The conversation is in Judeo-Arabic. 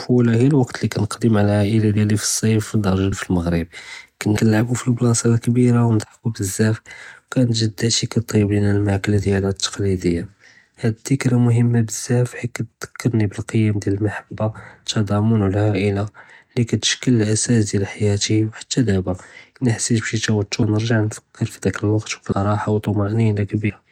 אלטּפוּלָה הִי אלוּקּת לִי כּנקְּדִי מע אלעאאִלה דִיאלִי פִי אלצִּיף, דאר פאלמָעְ'רִבּ, כּנָא כּנלְעבוּ פאלבּלאצָּה כְּבִּירָה וּכּנְדּחכוּ בּזזאף, כָּנת גְ'דָאתִי כּתטּיּבּ לִינָא אלמאכְּלָה דִיאלְהא אלתּקְּלִידִיָה, האד אלדִכְּרָא מהִמָה בּזזאף חִית כּתְדכּרנִי בּאלקִּיַם דִיאַל אלמחבּה וּתּדאמֻן אלעאאִלה לִי כּתְשׁכּל אלאסאס דִיאַל חְיַאתִי וּחְתא דּאבּא אִלא חְסִית בּשִי תּותַּר כּנרְגַ'ע נְפכְּר פְדַאכּ אלוּקּת וּכּנלקּא ראחָה וּטְמאנִינָה כְּבִּירָה.